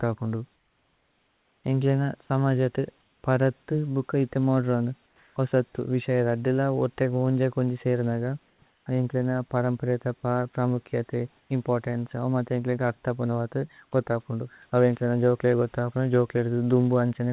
അപുന്ദു ഏന്ഗ്ലേന സമജത്। പരത്ഥു ബൂക ഇഥ മോദ്രുനു, ഓസഥ്തു, വിശയ। ഥദുല ഓതേക ഓന്ജ കോന്ജ സേരുനഗ ഏന്ഗ്ലേന। പരമ്പരേഥ പര് പ്രമുക്യതേ ഇമ്പോര്തന്ചേ ഓമഥ। ഏന്ഗ്ലേന ഘര്ഥ അപുന വഥ ഗോഥ അപുന്ദു। അവ ഏന്ഗ്ലേന ജോകേലേഗ ഗോഥ അപുന്ദു ജോകേലേഗ। ദുമ്ബുധ ആന്ഛനേ